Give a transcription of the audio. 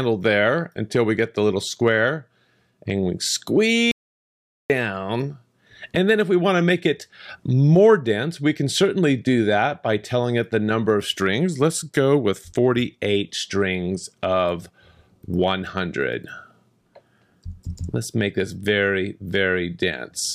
there until we get the little square and we squeeze down. And then if we want to make it more dense, we can certainly do that by telling it the number of strings. Let's go with 48 strings of 100. Let's make this very, very dense.